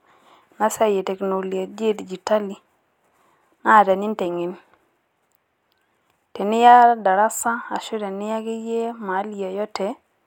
ena siai e technolojia e digitali naa tenintegen. Teniya darasa ashu teniya akeyie mahali yeyote